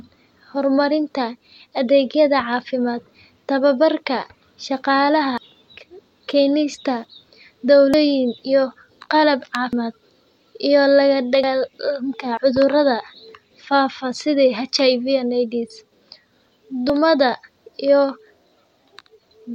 horumarinta adeegyada caafimaad, tababarka shaqaalaha, keenista daawooyin iyo qalab caafimaad, iyo la-dagaallanka cudurrada faafa sida HIV/AIDS, duumada iyo